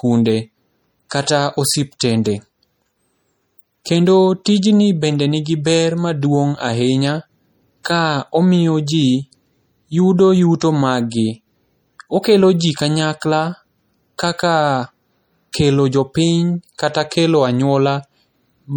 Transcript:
sikunde kata osiptende. Kendo tijni bende nigi ber maduong' ahinya ka omiyoji yudo yuto margi. Okeloji kanyakla kaka kelo piny kata kelo anyuola